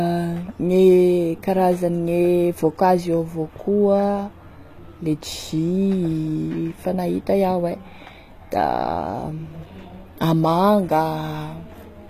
gne karazane voankazo io avao koa letshi, fa nahita iaho e, da a manga,